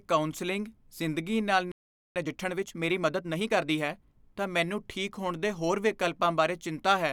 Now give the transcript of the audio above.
Counselling ਜ਼ਿੰਦਗੀ ਨਾਲ ਨਜਿੱਠਣ ਵਿੱਚ ਮੇਰੀ ਮਦਦ ਨਹੀਂ ਕਰਦੀ ਹੈ ਤਾਂ ਮੈਨੂੰ ਠੀਕ ਹੋਣ ਦੇ ਹੋਰ ਵਿਕਲਪਾਂ ਬਾਰੇ ਚਿੰਤਾ ਹੈ।